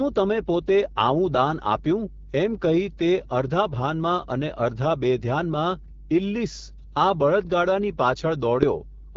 શું તમે પોતે આવું દાન આપ્યું ? એમ કહી તે અર્ધા ભાનમાં અને અર્ધા બેધ્યાનમાં, ઈલ્લીસ, આ બળદગાડાની પાછળ દોડ્યો